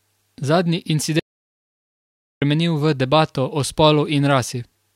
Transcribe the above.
Zadnji incident spremenil v debato o spolu in rasi.